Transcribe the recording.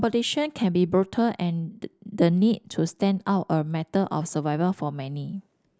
competition can be brutal and did the need to stand out a matter of survival for many